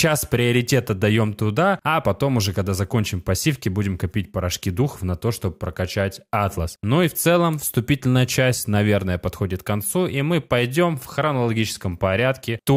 Сейчас приоритет отдаем туда, а потом уже, когда закончим пассивки, будем копить порошки духов на то, чтобы прокачать атлас. Ну и в целом вступительная часть, наверное, подходит к концу, и мы пойдем в хронологическом порядке